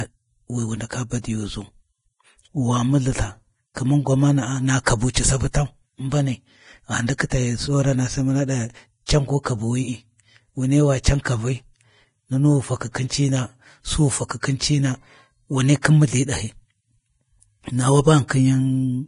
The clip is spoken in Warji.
wi wu ndaka badiyuʒu, wa mulhiltha, kaman gwamana’a kabu ci sapu tan mbanai, gha ndaki ghi ta sorana sai mun ɗaa can gu kabuwi’i, wunai wa can kabai nunu ghi fakhi khin cina, su ghi faki khin cina, wunai khin mulhi ɗahi, na wa bani khin yan